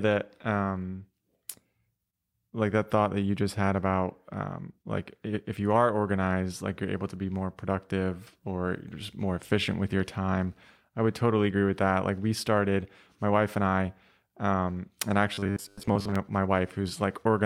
that, um, like that thought that you just had about, um, like if you are organized, like you're able to be more productive or just more efficient with your time. I would totally agree with that. Like we started, my wife and I, um, and actually it's it's mostly my wife who's like